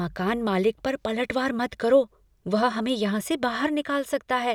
मकान मालिक पर पलटवार मत करो। वह हमें यहाँ से बाहर निकाल सकता है।